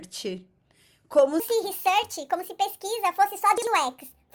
Como se research, como se pesquisa fosse só de UX,